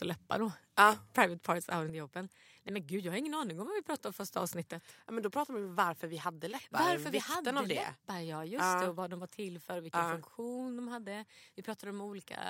läppar då. Ah. Private parts out in the open. Nej men gud jag har ingen aning om vad vi pratade om första avsnittet. Ja, men då pratade vi om varför vi hade läppar. Varför vi hade av det. läppar ja just ah. det och vad de var till för vilken ah. funktion de hade. Vi pratade om olika